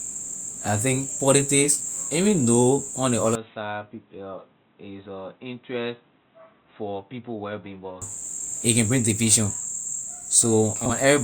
I think poitics even though on ley other side pe- is a interest for people will being but a can bring division so when everybody